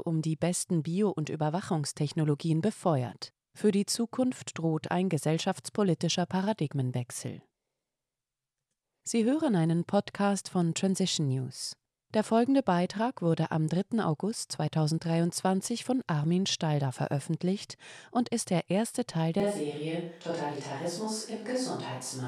um die besten Bio- und Überwachungstechnologien befeuert. Für die Zukunft droht ein gesellschaftspolitischer Paradigmenwechsel. Sie hören einen Podcast von Transition News. Der folgende Beitrag wurde am 3. August 2023 von Armin Stalder veröffentlicht und ist der erste Teil der Serie Totalitarismus im Gesundheitsmantel.